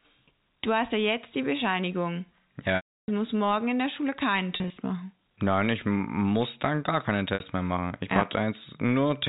Du hast ja jetzt die Bescheinigung. Ja. muss morgen in der Schule keinen Test machen. Nein, ich muss dann gar keinen Test mehr machen. Ich ja. mache jetzt nur